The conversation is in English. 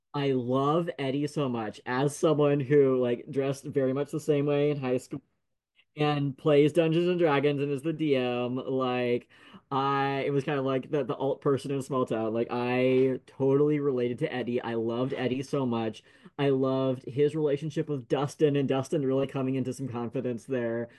I love Eddie so much as someone who like dressed very much the same way in high school and plays Dungeons and Dragons and is the DM. Like I it was kind of like the, the alt person in a small town. Like I totally related to Eddie. I loved Eddie so much. I loved his relationship with Dustin and Dustin really coming into some confidence there.